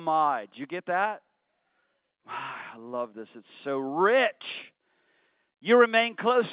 my, did you get that? I love this. It's so rich. You remain close